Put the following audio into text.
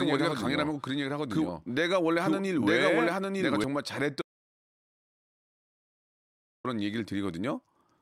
어디 가서 강의를 하면 그런 얘기를 하거든요. 그 내가 원래 하는 일 외에 내가 정말 잘했던 그런 얘기를 드리거든요.